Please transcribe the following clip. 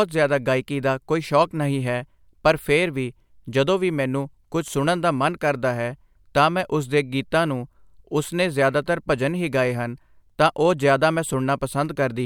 ਜ਼ਿਆਦਾ ਗਾਇਕੀ ਦਾ ਕੋਈ ਸ਼ੌਂਕ ਨਹੀਂ ਹੈ ਪਰ ਫਿਰ ਵੀ ਜਦੋਂ ਵੀ ਮੈਨੂੰ ਕੁਛ ਸੁਣਨ ਦਾ ਮਨ ਕਰਦਾ ਹੈ ਤਾਂ ਮੈਂ ਉਸਦੇ ਗੀਤਾਂ ਨੂੰ ਉਸਨੇ ਜ਼ਿਆਦਾਤਰ ਭਜਨ ਹੀ ਗਾਏ ਹਨ ਤਾਂ ਉਹ ਜ਼ਿਆਦਾ ਮੈਂ ਸੁਣਨਾ ਪਸੰਦ ਕਰਦੀ